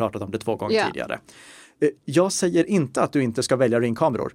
pratat om det två gånger ja. tidigare. Eh, jag säger inte att du inte ska välja ringkameror.